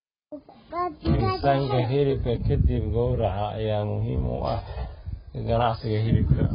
Miisaanka hilibka ka dib gowraca ayaa muhiim u ah ka ganacsiga hilibka.